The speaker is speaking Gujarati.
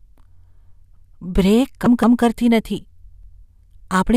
બ્રેક કામ કરતી નથી. આપણે